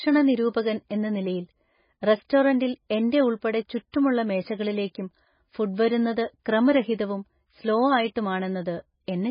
നിരൂപകൻ എന്ന നിലയിൽ, റെസ്റ്റോറന്‍റില്‍ എന്‍റെ ഉൾപ്പെടെ ചുറ്റുമുള്ള മേശകളിലേക്കും ഫുഡ് വരുന്നത് ക്രമരഹിതവും, സ്ലോ ആയിട്ടും ആണെന്നത് എന്നെ